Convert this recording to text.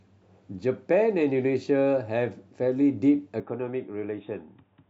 Japan and Indonesia have fairly deep economic relation